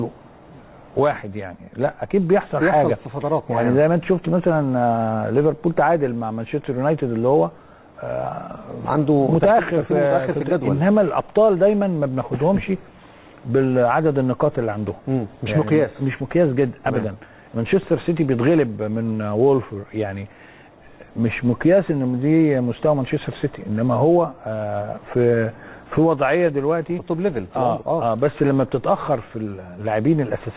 واحد يعني لا اكيد بيحصل, بيحصل حاجه في فترات يعني معينه يعني زي ما انت شفت مثلا آه، ليفربول تعادل مع مانشستر يونايتد اللي هو آه، عنده متاخر في, متأخر في الجدول انما الابطال دايما ما بناخدهمش بالعدد النقاط اللي عندهم مش يعني مقياس مش مقياس جدا ابدا مانشستر سيتي بيتغلب من وولف يعني مش مقياس ان دي مستوى مانشستر سيتي انما هو آه في في وضعيه دلوقتي توب آه، ليفل آه, آه, بس لما بتتاخر في اللاعبين الاساسيين